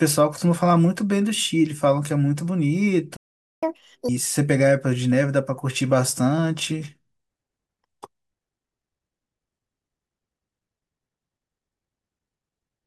pessoal costuma falar muito bem do Chile, falam que é muito bonito. E se você pegar a época de neve, dá pra curtir bastante.